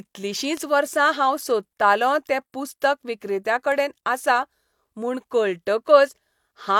कितलीशींच वर्सां हांव सोदतालों तें पुस्तक विक्रेत्याकडेन आसा म्हूण कळटकच